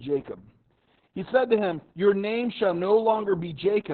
Jacob. He said to him, Your name shall no longer be Jacob,